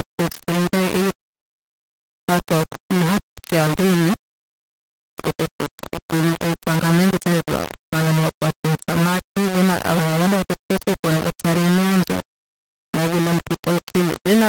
erikukozesa enkasi, akantu ako nahati tukyakaine, tukakozesa osanga ha nyanja zinu ezi osanga nibakwaata ensamaaki then abarala abandi nibakakozesa kusala enyanja nibagenda mukiikaro kindi. Then